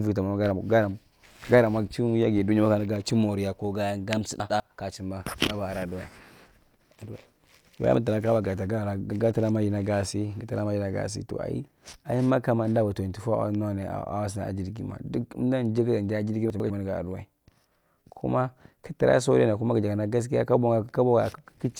ivi damwa gayan garamwa gayam gayaramwan chin nu yegi dunyae kwa kana gaachi moria ko gayam gam sudna ka chimba kaaba adaaduwae ga tra kwa madina ga si gutra kwa madina ga si ai makka ma imdaabu twenti fo’awas nawane ai awa stadna akwa jirgi mawa duk emdan tia ta chimba nizi ai adaa duwae kuma kuk tra kwa a saudia kuma ghujadi kana kabo kabonyae kug